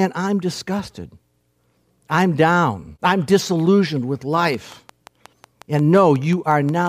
I'm disgusted. I'm down. I'm disillusioned with life. And no, you are now